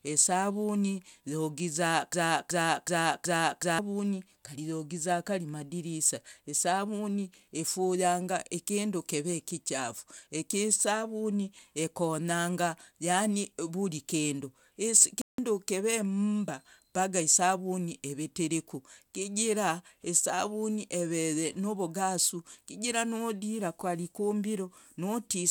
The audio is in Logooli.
isavuni yogizaa isavuni yogiza karii amadirisha isavuni ifuyanga kindu keve ikichafu isavuni ekonyonga yaani vuri ikindu, ikindu keve mumba baga isavuni ivitiriku kijira isavuni